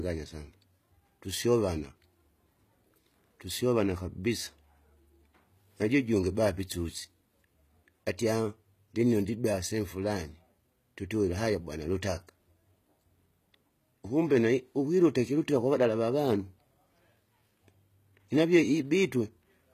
vidanganya sana tusyovana, tusyovana kabisa, najujunge baba isusi, atie ndinnino ndibea sehemu sehemu furani, tutie ule haya bwana lutaka. Ukumbe nai ukwilite kilutie kuvadala vavanu inavie ibitwe